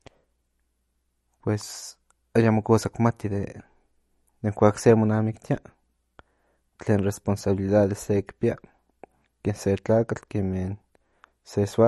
pues ayamo kosa ki mati de kuak se monamiktia tlen responsabilidades sek pía kemen se tlakat kemen se soatl